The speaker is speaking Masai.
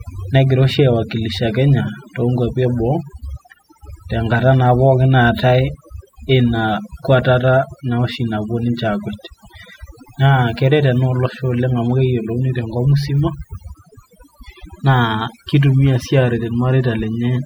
egira oshi aiwakilisha kenya. too nkwapi eboo, tenkata naa naatae ina kwetata naa oshi napuo ninche aakwet. keret ina olosho amu keyiolouni tenkop musima naa kitumiya sii aaret irmareita lenye